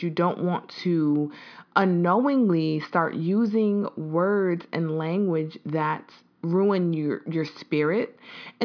you don't want to unknowingly start using words and language that ruin your your spirit